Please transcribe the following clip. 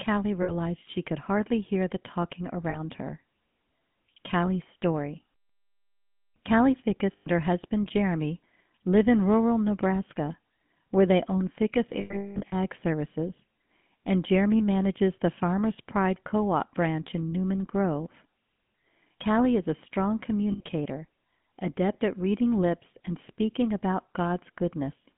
Kallie realized she could hardly hear the talking around her. Kallie's story Kallie Fickes her husband Jeremy live in rural Nebraska, where they own Fickes Aerial and Ag Services, and Jeremy manages the Farmers Pride Co op branch in Newman Grove. Kallie is a strong communicator, adept at reading lips and speaking about God's goodness.